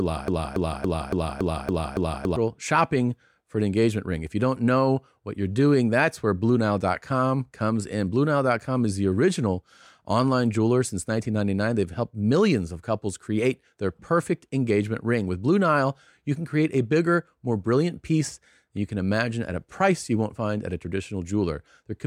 special, shopping for an engagement ring. If you don't know what you're doing, that's where BlueNile.com comes in. BlueNile.com is the original online jeweler since 1999. They've helped millions of couples create their perfect engagement ring. With Blue Nile, you can create a bigger, more brilliant piece you can imagine at a price you won't find at a traditional jeweler. They're